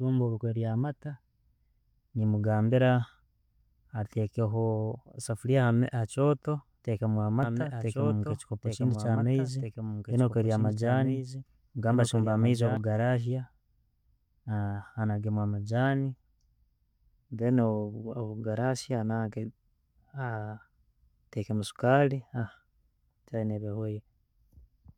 kuchumba. Bwekuba eli yamata, nemugambira atekeho esofuliiya ama- ha hakyoto, atekemu amata, atekemu nke echikopo kindi ekyamaizi, then okarola amajaani, mugambe achumbe amaizi bwegarahya, anagemu amajaani. Then obu- bwegarahya ananke, atekemu sukaali chai neba ehoire.